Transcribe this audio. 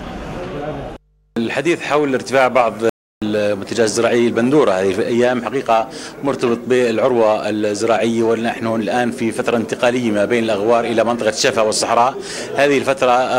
الحديث حول ارتفاع بعض المنتجات الزراعية البندورة هذه الأيام حقيقة مرتبط بالعروة الزراعية ونحن الآن في فترة انتقالية ما بين الأغوار إلى منطقة الشفا والصحراء هذه الفترة